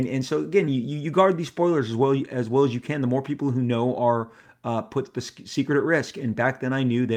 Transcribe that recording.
and so again, you you guard these spoilers as well as well as you can. The more people who know are uh, put the secret at risk. And back then, I knew